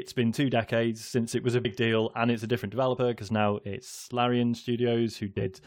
it's been two decades since it was a big deal, and it's a different developer because now it's Larian Studios who did